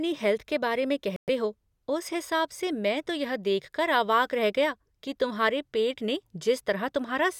health के बारे में कहते हो, उस हिसाब से मैं तो यह देख कर अवाक रह गया तुम्हारे पेट ने जिस तरह तुम्हारा